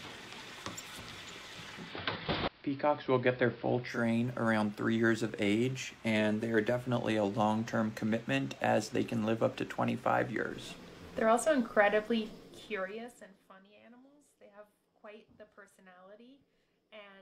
Peacocks will get their full train around three years of age, and they are definitely a long term commitment as they can live up to 25 years. They're also incredibly curious and funny animals. They have quite the personality, and